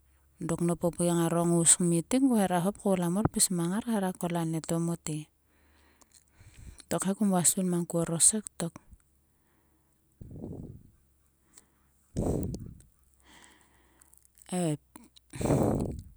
dok nop o pui ngaro ngous kmit ki ngoaehera hop koul kam pis mang ngar kol anieto mote. Tokhe kum vua svil mang ko orosek tok. E.